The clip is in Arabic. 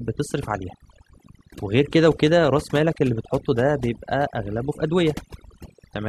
بتصرف عليها وغير كده وكده راس مالك اللي بتحطه ده بيبقى اغلبه في ادوية